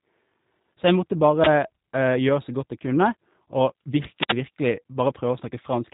Så jeg måtte bare gjøre så godt jeg kunne, og virkelig, virkelig bare prøve å snakke fransk